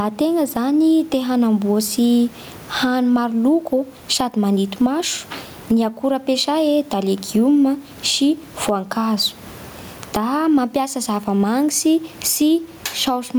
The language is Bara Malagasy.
Laha tegna zany te hanamboatsy hany maro loko sady maninto maso: ny akora ampiasay e da legioma sy voankazo da mampiasa zava-magnitsy sy saôsy